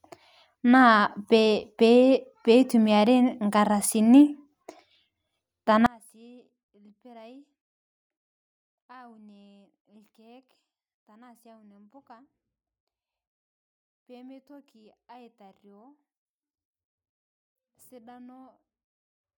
naa peitumiari nkardasini tanaa sii lpirai awunie lkeek tanaa sii aunie mpukaa pemeitokii aitaruo sidano